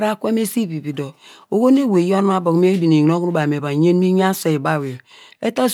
ta kwem mu esi vivi dor oho nu ewey yor abo okunu me bene okunu baw me va yen mu inwin aswei baw yor dor eta